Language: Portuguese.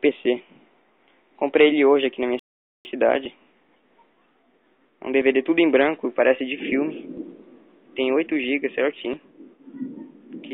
PC. Comprei ele hoje aqui na minha cidade. É um DVD tudo em branco, parece de filme. Tem 8GB certinho. Aqui